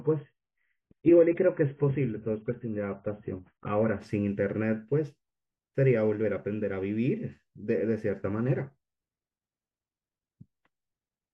pues Igual y creo que es posible, todo es cuestión de adaptación. Ahora, sin internet, pues sería volver a aprender a vivir de, de cierta manera.